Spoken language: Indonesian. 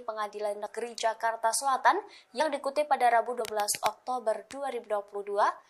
Pengadilan Negeri Jakarta Selatan yang dikutip pada Rabu 12 Oktober 2022